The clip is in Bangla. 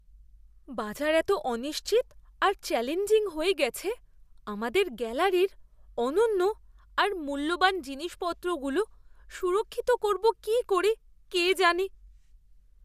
বাজার এত অনিশ্চিত আর চ্যালেঞ্জিং হয়ে গেছে, আমাদের গ্যালারির অনন্য আর মূল্যবান জিনিসপত্রগুলো সুরক্ষিত করবো কী করে কে জানে!